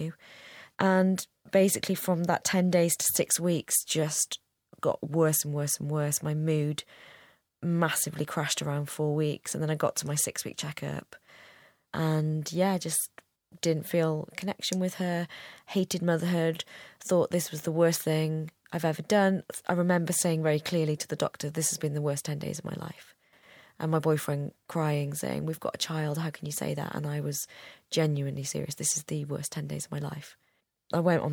you. And basically, from that 10 days to six weeks, just got worse and worse and worse. My mood massively crashed around four weeks. And then I got to my six week checkup. And yeah, just didn't feel connection with her, hated motherhood, thought this was the worst thing I've ever done. I remember saying very clearly to the doctor, This has been the worst 10 days of my life. And my boyfriend crying, saying, We've got a child, how can you say that? And I was genuinely serious. This is the worst 10 days of my life. I went on